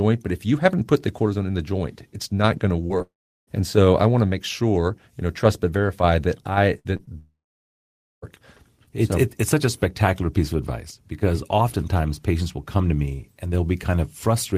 joint. But if you haven't put the cortisone in the joint, it's not going to work. And so I want to make sure, you know, trust but verify that I that work. It, so. it, it's such a spectacular piece of advice because oftentimes patients will come to me and they'll be kind of frustrated